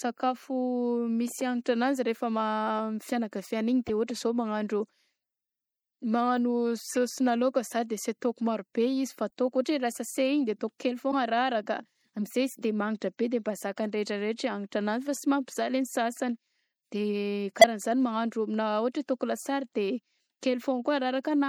sakafo misy hanitra ananjy rehefa ma amy fiagnakaviana igny de ôhatra zao magnandro magnano saisina laoka za de sy ataoko maro be izy ataoko ôhatra hoe ray sase igny de aôto kely foagna araraka amize izy sy de magnitra be de mba zakan'ny retraretra hagnitra agnazy fa sy mampizaly sasagny de karaha an'zany mahandro na ôhatra hoe ataoko lasary de kely foagnany kô araraka